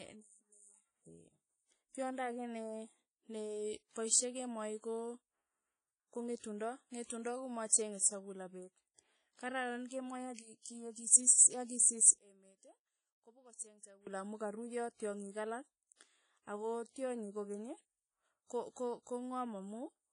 ne- ne tyondo ake ne- ne nepaishe kemoi ko- ko ng'etunde, ng'etundo komachenge chakula peet, kararan kemoi ya ki- ki kisiis ya kisis emet kopokocheng chakula amu karuyo tyong'ik alak, ako tyonyi kokeny ii, ko- ko kong'am amu